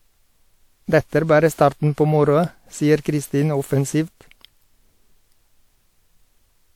- Dette er bare starten på moroa, sier Kristine offensivt.